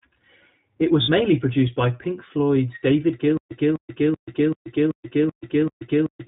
It was mainly produced by Pink Floyd's David Gilmour